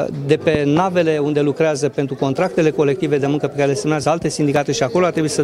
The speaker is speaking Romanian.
de pe navele unde lucrează pentru contractele colective de muncă pe care le semnează alte sindicate și acolo ar trebui să